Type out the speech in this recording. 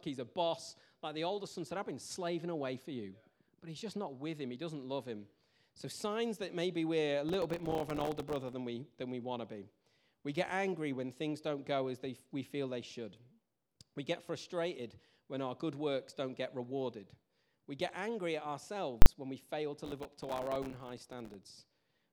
He's a boss. Like the older son said, I've been slaving away for you, but He's just not with Him. He doesn't love Him. So, signs that maybe we're a little bit more of an older brother than we, than we want to be. We get angry when things don't go as they, we feel they should. We get frustrated when our good works don't get rewarded. We get angry at ourselves when we fail to live up to our own high standards.